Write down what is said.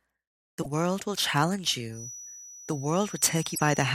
The world will challenge you. The world will take you by the